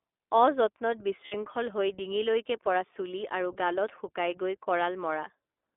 অযত্নত বিশৃংখল হৈ ডিঙিলৈকে পৰা চুলি আৰু গালত শুকাই গৈ কৰাল মৰা